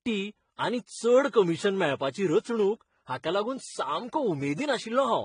आनी चड कमिशन मेळपाची रचणूक हांकां लागून सामको उमेदीन आशिल्लों हांव.